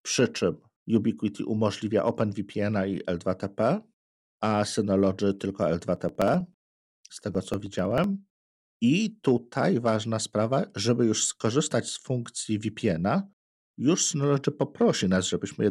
przy czym Ubiquiti umożliwia OpenVPN i L2TP, a Synology tylko L2TP, z tego co widziałem. I tutaj ważna sprawa, żeby już skorzystać z funkcji VPN-a, już Synology poprosi nas, żebyśmy